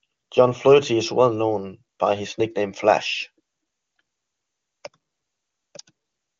John Flaherty is well known by his nickname Flash.